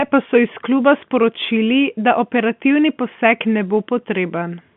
pa so iz kluba sporočili, da operativni poseg ne bo potreben.